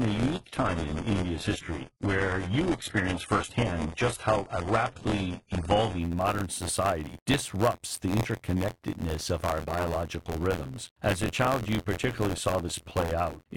a unique time in India's history where you experienced firsthand just how a rapidly evolving modern society disrupts the interconnectedness of our biological rhythms. As a child, you particularly saw this play out